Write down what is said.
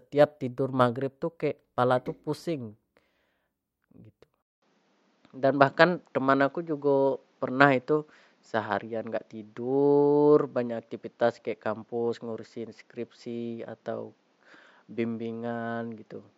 Setiap tidur magrib tuh kek kepalanya pusing dan bahkan teman aku juga pernah itu seharian nggak tidur banyak aktivitas kayak kampus ngurusin skripsi atau bimbingan gitu